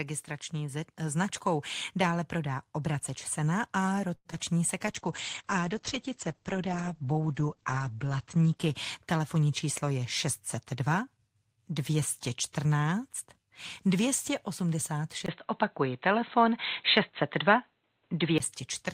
registrační značkou. Dále prodá obraceč sena a rotační sekačku. A do třetice prodá boudu a blatníky. Telefonní číslo je 602 214 286. Opakuji telefon 602 214